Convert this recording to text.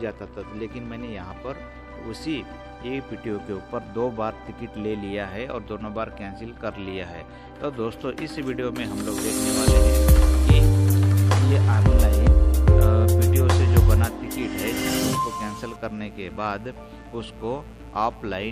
जाता था लेकिन मैंने यहाँ पर उसी ए पीटीओ के ऊपर दो बार टिकट ले लिया है और दोनों बार कैंसिल कर लिया है तो दोस्तों इस वीडियो में हम लोग देखने वाले हैं कि ये ऑनलाइन पीटीओ से जो बना टिकट है उसको कैंसिल करने के बाद उसको आप लाइन